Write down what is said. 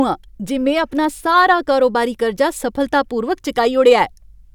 आं जे में अपना सारा कारोबारी कर्जा सफलतापूर्वक चुकाई ओड़ेआ ऐ।